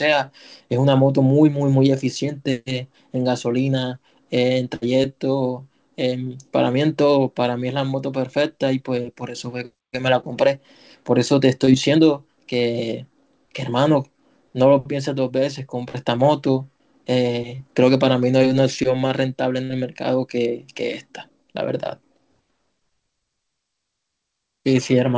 sea, es una moto muy, muy, muy eficiente en gasolina, en trayecto. Em, para mí en todo, para mí es la moto perfecta y pues por eso fue que me la compré. Por eso te estoy diciendo que, que, hermano, no lo pienses dos veces, compra esta moto. Eh, creo que para mí no hay una opción más rentable en el mercado que, que esta, la verdad. Sí, sí, hermano,